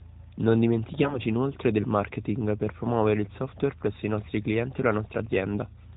Non dimentichiamoci inoltre del marketing per promuovere il software presso i nostri clienti o la nostra azienda.